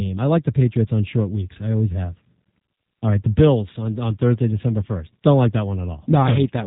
game. I like the Patriots on short weeks. I always have. All right, the Bills on, on Thursday, December 1st. Don't like that one at all. No, all I right. hate that